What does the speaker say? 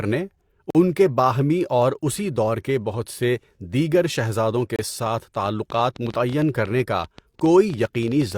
کرنے، ان کے باہمی اور اسی دور کے بہت سے دیگر شہزادوں کے ساتھ تعلقات متعین کرنے کا کوئی یقینی